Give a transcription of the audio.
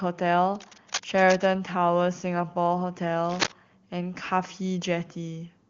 Hotel Sheraton Towers Singapore Hotel and CAFHI Jetty